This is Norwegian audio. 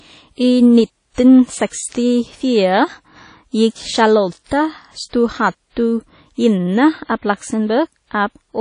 I 1964 gikk Charlotte, storhertuginne av Luxembourg, av,